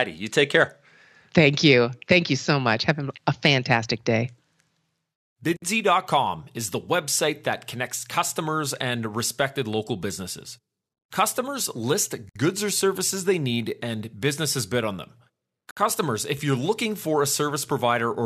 You take care. Thank you. Thank you so much. Have a fantastic day. Bidsy.com is the website that connects customers and respected local businesses. Customers list goods or services they need, and businesses bid on them. Customers, if you're looking for a service provider or